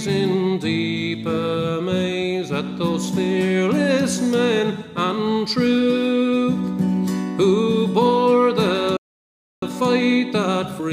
in deep amaze at those fearless men and true who bore the fight that